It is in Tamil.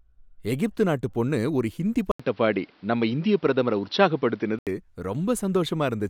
எகிப்து நாட்டு பொண்ணு ஒரு ஹிந்தி பாட்டப் பாடி நம்ம இந்திய பிரதமர உற்சாகப் படுத்தினது ரொம்ப சந்தோஷமா இருந்துச்சு.